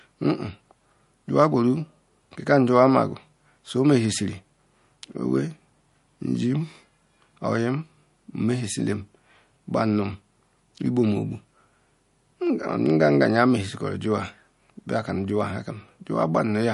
inin jan kwu ru kam emaru ome has ila sukwu eyim mme ha silam kbaru ibom oh ngan ya mehesi juwa bia keanu jowa kpann